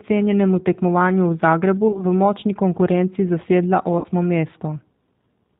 cenjenemu tekmovanju v Zagrebu, v močni konkurenci zasedla osmo mesto.